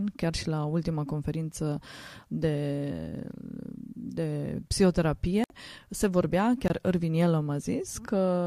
chiar și la ultima conferință de, de psihoterapie se vorbea, chiar Irvin el a zis, că